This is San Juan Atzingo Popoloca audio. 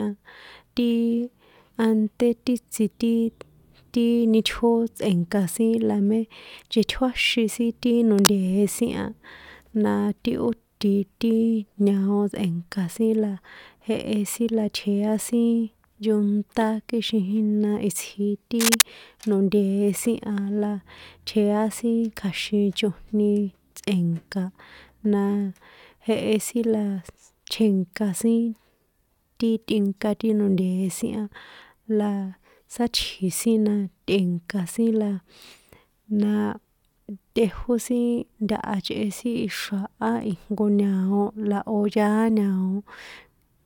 a, tiiiii, anté ti tsi ti, tiii titjó tsꞌe̱nka̱ sin la mé nchetjuáxin sin ti no̱ntee̱ sin a, na ti ó ti tiii, ña̱o tsꞌe̱nka̱ sin la jehe sin la tjea sin yunta kixin jína itsji ti no̱ntee̱ sin a la tjea sin kja̱xin chojni tsꞌe̱nka̱ na jehe sin la tjènka sin, ti tꞌinka ti nontee̱ sin a, la sátji̱ sin na tꞌe̱nka sin la, na tꞌejó sin ntaha chꞌe sin ixra̱ á ijnko ña̱o la o̱ yaá ña̱o,